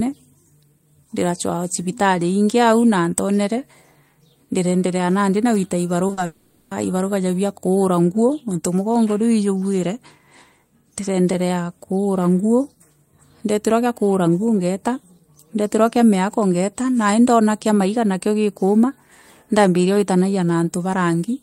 ndiracua cibitari ingi au na ntaonere ndiraendelea nandi na ibaruga ibaruga bia kuura nguo niuntu mugongo riu ndaumire ijobuire ndiraendelea kuura nguo nderitwa gia kuura nguo ngeeta ndeterwa kia miako ngeeta nandi ndaona kia maiga nakio kikuuma ndambiria gwitanagia na antu ba rangi